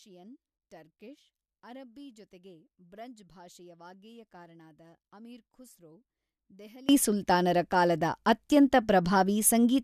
Persian, Turkish, ಅರಬ್ಬಿ ಜೊತೆಗೆ ಬ್ರಜ್ ಭಾಷೆಯ ವಾಗ್ಗೇಯಕಾರನಾದ ಅಮೀರ್ ಖುಸ್ರೋ, ದೆಹಲಿ ಸುಲ್ತಾನರ ಕಾಲದ ಅತ್ಯಂತ ಪ್ರಭಾವೀ